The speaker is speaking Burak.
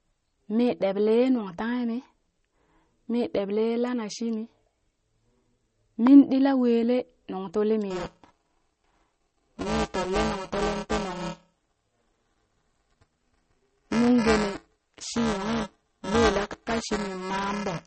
mii ɗeɓle ye nuŋ taghe mii, mii ɗeɓlee ye lan shimi, min di lawele nuŋ tuli mi yo, mi tulli nuŋ tuli ti nunghi. Nungeme shi nyonghem loo laka shii min maa ɓoo,